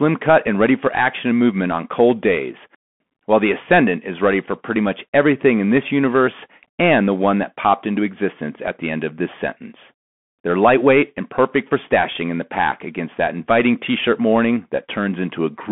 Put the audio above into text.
slim cut and ready for action and movement on cold days, while the Ascendant is ready for pretty much everything in this universe and the one that popped into existence at the end of this sentence. They're lightweight and perfect for stashing in the pack against that inviting t shirt morning that turns into a